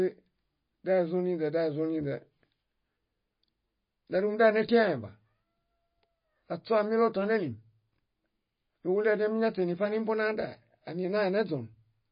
daezuninźe, daezuninźe. Na rúmunda netiãẽ. Aśo amiloto nelim; niġuɭii adiamiñaśe niṗanimbunadae aninae neźon.